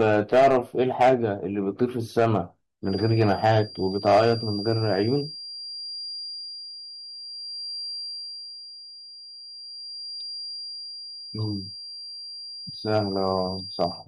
آه، تعرف ايه الحاجة اللي بتطير في السماء من غير جناحات وبتعيط من غير عيون مم. سهلة آه، صح